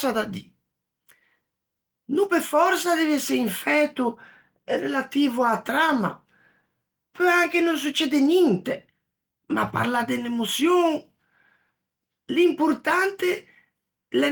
da dî. No pe fòrse dev'ëse un fæto relativo a-a tramma. Peu anche no succede ninte, ma parlâ de unn'emoçion. L'importante l'é